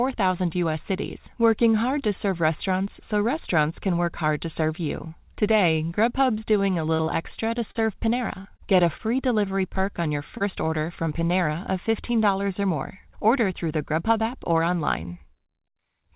4,000 U.S. cities, working hard to serve restaurants so restaurants can work hard to serve you. Today, Grubhub's doing a little extra to serve Panera. Get a free delivery perk on your first order from Panera of $15 or more. Order through the Grubhub app or online.